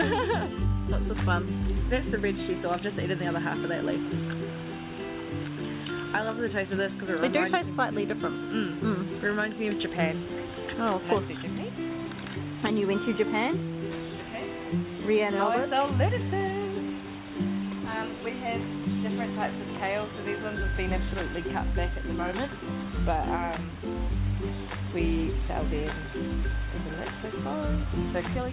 What's this one? That's the red shiso. I've just eaten the other half of that leaf. I love the taste of this because it They do taste slightly different. Mm. Mm. It reminds me of Japan. Oh, of course. Nice and you went to Japan? Okay. Ria and Albert. sell Um, we have different types of kale, so these ones have been absolutely cut back at the moment, but um, we sell them as a lettuce So curly,